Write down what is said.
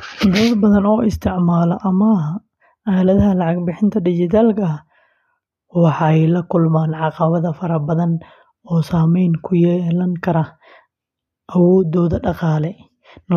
Dad badan oo isticmaala amaahda aaladaha lacag-bixinta dijitaalka ah waxay la kulmaan caqabado fara badan oo saamayn ku yeelan kara awooddooda dhaqaale,